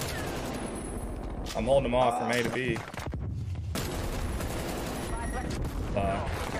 I'm holding them off from A to B.